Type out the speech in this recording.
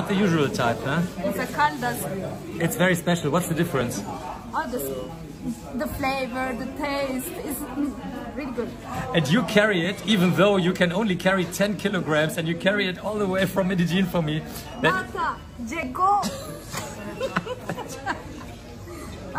the usual type, huh? It's a Caldas. It's very special. What's the difference? Oh, the, the flavor, the taste is really good. And you carry it, even though you can only carry 10 kilograms, and you carry it all the way from Medellin for me. That... Marta, llegó.